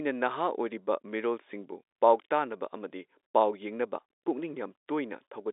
ꯅꯍꯥ ꯑꯣꯏꯔꯤꯕ ꯃꯤꯔꯣꯜꯁꯤꯡꯕꯨ ꯄꯥꯎ ꯇꯥꯅꯕ ꯑꯃꯗꯤ ꯄꯥꯎ ꯌꯦꯡꯅꯕ ꯄꯨꯛꯅꯤꯡ ꯌꯥꯝ ꯇꯣꯏꯅ ꯊꯧꯒꯠꯆꯩ꯫